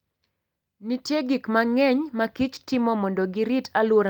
Nitie gik mang'eny ma kich timo mondo girit alwora